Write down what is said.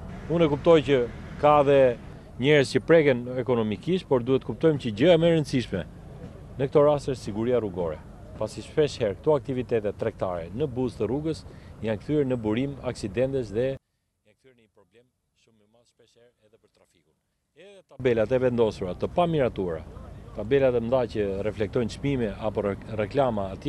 Unë e kuptoj që ka dhe njerës që preken ekonomikisht, por duhet kuptojmë që gjë e më rëndësishme në këto rrasë është siguria rrugore pasi shpesh herë këto aktivitetet trektare në buzë të rrugës, janë këthyrë në burim, aksidentes dhe janë këthyrë në problem shumë më masë shpesh edhe për trafikun. Edhe tabelat e vendosura të pa miratura, tabelat e mda që reflektojnë qmime apo reklama atje,